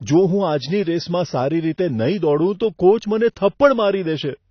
જો હું આજની રેસમાં સારી રીતે નહીં દોડું તો કોચ મને થપ્પડ મારી દેશે.